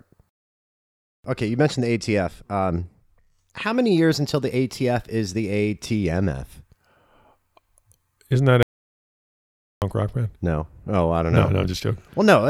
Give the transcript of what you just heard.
Okay, you mentioned the ATF. Um, how many years until the ATF is the ATMF? Isn't that punk rock band? No. Oh, I don't know. No, no, just joking. Well, no.